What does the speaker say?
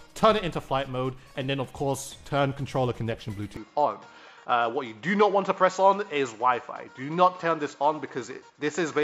turn it into flight mode, and then of course turn controller connection Bluetooth on. Uh, what you do not want to press on is Wi-Fi. Do not turn this on because it, this is